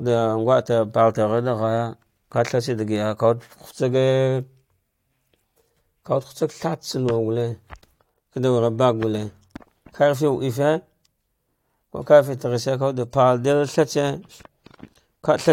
ngh partard agharda ghaya ka tthah tsa da giɗa kawud da hutsagi kawuɗ hutsagi thatsa luwa galte kada wur baka gulle karfi waefe ku kar fetighshi kuwude pardil thatse ka